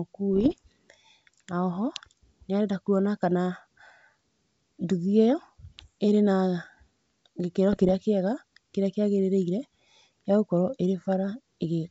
ũkui, na oho, nĩarenda kuona kana, nduthi ĩyo, ĩrĩ na gĩkĩro kĩrĩa kĩega, kĩrĩa kĩagĩrĩire, gĩa gũkorũo ĩrĩ bara